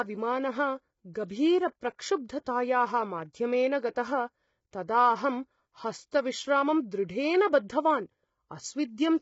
विमानः गभीरप्रक्षुब्धतायाः माध्यमेन गतः तदा अहं हस्तविश्रामं दृढेन बद्धवान्, अस्विद्यं